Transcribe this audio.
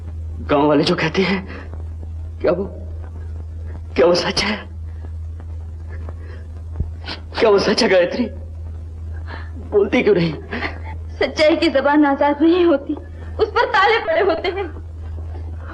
गांव वाले जो कहते हैं क्या वो क्या वो सच है क्या वो सच है गायत्री बोलती क्यों नहीं सच्चाई की जबान आजाद नहीं होती उस पर ताले पड़े होते हैं